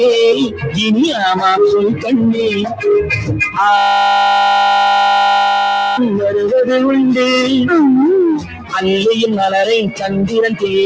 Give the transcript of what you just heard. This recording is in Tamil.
இனி ஆமா சொல் கண்ணே வருவது உண்டு அல்லையும் மலரை சந்திரன் தேடி